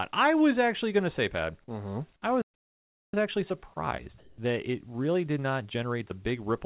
I was actually going to say, Pad, mm-hmm. I was actually surprised that it really did not generate the big ripple